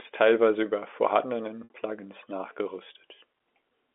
teilweise über vorhandenen Plugins nachgerüstet.